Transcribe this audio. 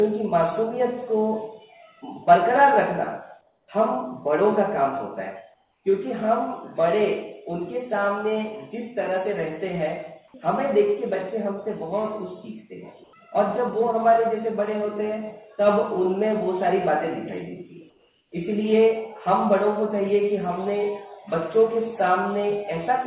की मासूमियत को बरकरार रखना हम बड़ों का काम होता है क्योंकि हम बड़े उनके सामने जिस तरह से रहते हैं हमें देख के बच्चे हमसे बहुत कुछ सीखते हैं और जब वो हमारे जैसे बड़े होते हैं तब उनमें वो सारी बातें दिखाई देती है इसलिए हम बड़ों को चाहिए कि हमने बच्चों के सामने ऐसा